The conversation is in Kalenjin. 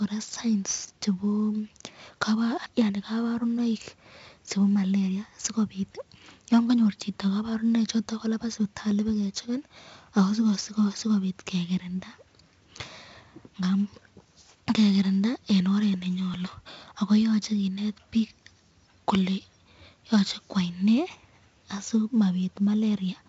kora signs chebo yaani konborunoik chebo malaria sikopit yon konyor chito koborunoik choton kolaban sipitali kobakecheken ako sikopit kekirinda ngamun kekirinda en oret nenyolu ako yoche kinet bik kole yoche kwai nee asimapit malaria